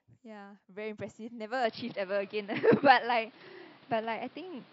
ya very impressive never achieve ever again but like but like I think